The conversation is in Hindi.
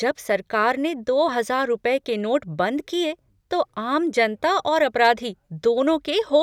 जब सरकार ने दो हजार रुपये के नोट बंद किए, तो आम जनता और अपराधी, दोनों के